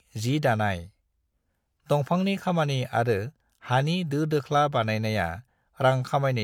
जि दानाय, दंफांनि खामानि आरो हानि दोदोख्ला बानायनाया रां खामायनायनि